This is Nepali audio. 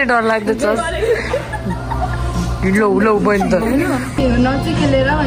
डर लाग्दछ लौ लौ बहिनी त